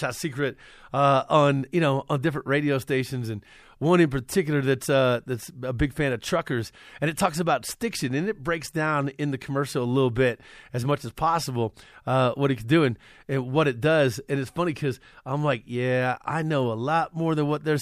Shot Secret uh, on you know on different radio stations and one in particular that's uh, that's a big fan of truckers, and it talks about stiction, and it breaks down in the commercial a little bit as much as possible uh, what it's doing and what it does. And it's funny because I'm like, yeah, I know a lot more than what they're